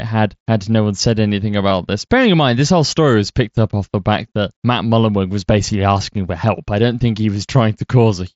Had had no one said anything about this, bearing in mind this whole story was picked up off the back that Matt Mullenweg was basically asking for help. I don't think think he was trying to cause a